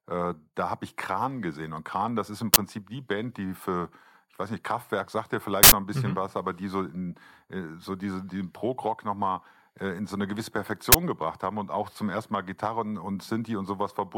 äh, da habe ich Kran gesehen. Und Kran, das ist im Prinzip die Band, die für ich weiß nicht, Kraftwerk sagt ja vielleicht noch ein bisschen mhm. was, aber die so in, äh, so diese, den Prog-Rock nochmal äh, in so eine gewisse Perfektion gebracht haben und auch zum ersten Mal Gitarren und Sinti und sowas verbunden